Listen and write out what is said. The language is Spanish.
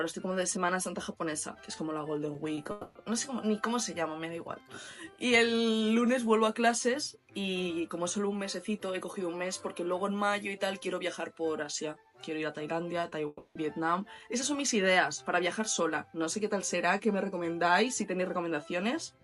ahora, estoy como de Semana Santa japonesa, que es como la Golden Week no sé ni cómo se llama, me da igual. Y el lunes vuelvo a clases y como es solo un mesecito, he cogido un mes porque luego en mayo y tal quiero viajar por Asia. Quiero ir a Tailandia, Taiwán, Vietnam. Esas son mis ideas para viajar sola. No sé qué tal será, qué me recomendáis, si tenéis recomendaciones.